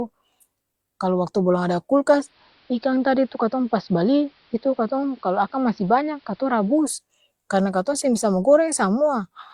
kalo waktu balong ada kulkas, ikang tadi tu katong pas bali! Itu katong kal akang masi banya katong rabus, karna katong seng bisa mo goreng samua!